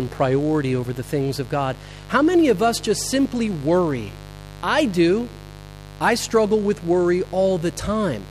in priority over the things of God. How many of us just simply worry? I do. I struggle with worry all the time.